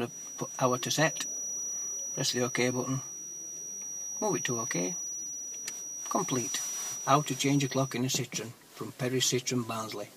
the hour to set press the OK button, move it to OK, complete. How to change a clock in a Citroen from Perry Citroen Barnsley.